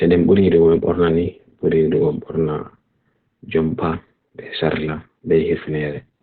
limshadem buri hirugum buri hirugum buri hirugum buri hirugum buri jompa, besarla, be hifnia.